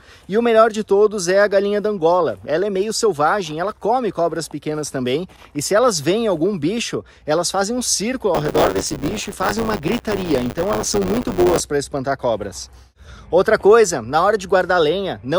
e o melhor de todos é a galinha da Angola. Ela é meio selvagem, ela come cobras pequenas também, e se elas veem algum bicho, elas fazem um círculo ao redor desse bicho e fazem uma gritaria, então elas são muito boas para espantar cobras. Outra coisa, na hora de guardar lenha, não